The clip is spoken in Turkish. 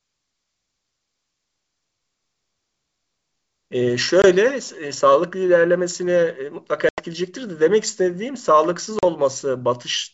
E, şöyle e, sağlıklı ilerlemesine e, mutlaka etkileyecektir de demek istediğim sağlıksız olması, batış